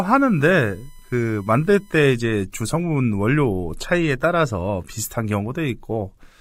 하는데 그 만들 때 이제 주 성분 원료 차이에 따라서 비슷한 경우도 있고